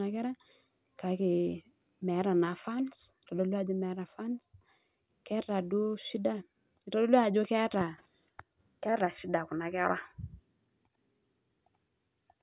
kera kake meeta naa funds, itodolu ajo keeta duo shida itodua ajo keeta, keeta shida kuna kera